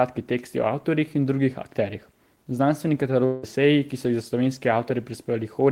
kratki teksti o avtorjih in drugih akterjih, znanstveni katalog z eseji, ki so jih za slovenske avtorje prispevali